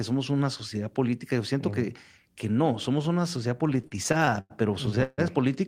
somos una sociedad política. Yo siento que, que no, somos una sociedad politizada, pero sociedades políticas,